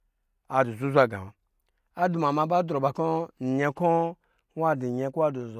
adɔ̄ zuzwa ga wa aduma ba drɔ ba kɔ̄ nyɛ kɔ̄ nwa alɔ nyɛ kɔ̄ azɔrɔ